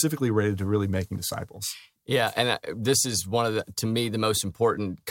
related to really making disciples. Yeah, and uh, this is one of the, to me, the most important